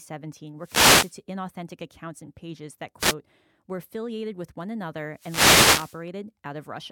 2017 were connected to inauthentic accounts and pages that, quote, were affiliated with one another and likely operated out of Russia.